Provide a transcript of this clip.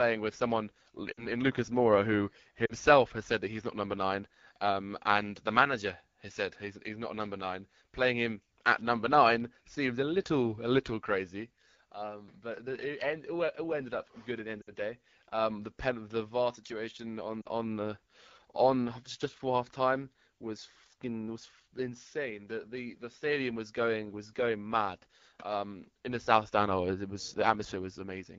playing with someone in in Lucas Moura, who himself has said that he's not number nine, um, and the manager has said he's he's not number nine. Playing him at number nine seems a little a little crazy. Um, but it, end, it all ended up good at the end the day. Um, the pen, the VAR situation on on the on just before half time was fucking, was insane. The, the the stadium was going was going mad. Um, in the South Stand, I was, it was the atmosphere was amazing,